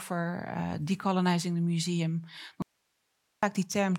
over uh, decolonizing the museum, dan vaak die term